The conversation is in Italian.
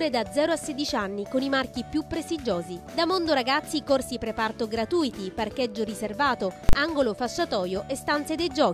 da 0 a 16 anni con i marchi più prestigiosi. Da Mondo ragazzi corsi preparto gratuiti, parcheggio riservato, angolo fasciatoio e stanze dei giochi.